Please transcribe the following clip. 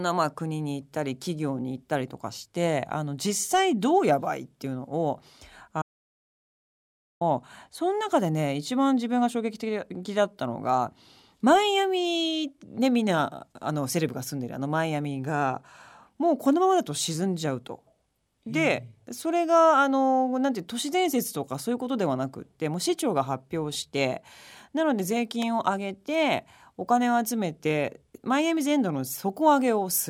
なまあ国に行ったり企業に行ったりとかしてあの実際どうやばいっていうのをあもその中でね一番自分が衝撃的だったのが。マイアミねみんなあのセレブが住んでるあのマイアミがもうこのままだと沈んじゃうと。で、それがあのなんて都市伝説とかそういうことではなくってもう市長が発表してなので税金を上げてお金を集めてマイアミ全土の底上げをす